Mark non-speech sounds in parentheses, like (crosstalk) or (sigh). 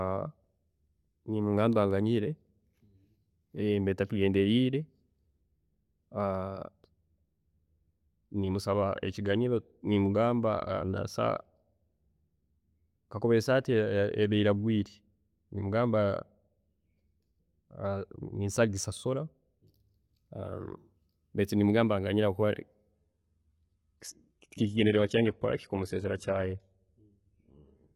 (hesitation) nimugamba anganyire, (hesitation) mbiire ntakigendereire, (hesitation) nimusaba ekiganyiro nimugamba kakuba esaati eba eyiragwiire, nimugamba ninsobola kugisasula (hesitation) baitu nimugamba anganyire habwokuba tikiri kigendererwa kyange kumuseesera caayi.